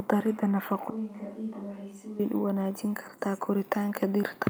darida nafaqooyinka ciidda waxay si weyn u wanaajin kartaa koritaanka dhirta.